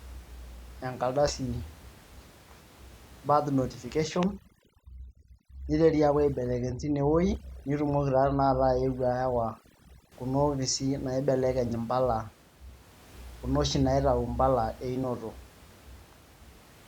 enkaldasi birth notification niteri aapuo aibelekeny tine wueji nitumoki taa tenakata ayeu ayawa kuna opisi naibelekeny impala kuna oshi naitau impala einoto.